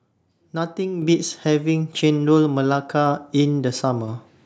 Nothing Beats having Chendol Melaka in The Summer